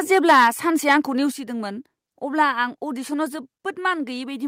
जेब्ला सानसे आंखौ नेवसिदोंमोन, अब्ला आं अ'डिशनाव जोबोद मानगैयै बायदि